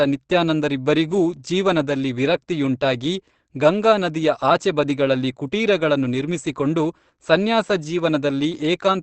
ನಿತ್ಯಾನಂದರಿಬ್ಬರಿಗೂ ಜೀವನದಲ್ಲಿ ವಿರಕ್ತಿಯುಂಟಾಗಿ ಗಂಗಾ ನದಿಯ ಆಚೆ ಬದಿಗಳಲ್ಲಿ ಕುಟೀರಗಳನ್ನು ನಿರ್ಮಿಸಿಕೊಂಡು ಸನ್ಯಾಸಜೀವನದಲ್ಲಿ ಏಕಾಂತ